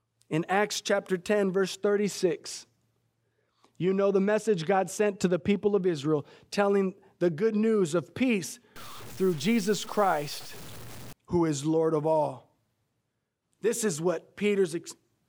in Acts chapter 10, verse 36. You know the message God sent to the people of Israel, telling the good news of peace through Jesus Christ, who is Lord of all. This is what Peter's